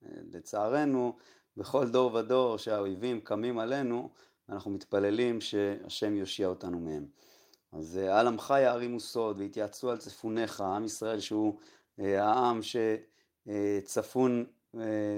לצערנו בכל דור ודור שהאויבים קמים עלינו, אנחנו מתפללים שהשם יושיע אותנו מהם. אז על עמך יערימו סוד והתייעצו על צפוניך, עם ישראל שהוא העם שצפון אה,